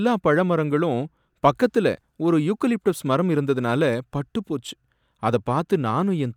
பழ மரங்களும் பக்கத்துல ஒரு யூகலிப்டஸ் மரம் இருந்ததுனால பட்டுப்போச்சு, அத பாத்து நானும் என்